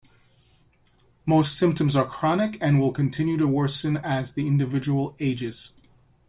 Most symptoms are chronic and will continue to worsen as the individual ages.